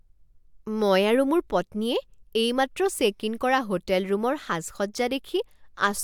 মই আৰু মোৰ পত্নীয়ে এইমাত্ৰ চেক ইন কৰা হোটেল ৰূমৰ সাজসজ্জা দেখি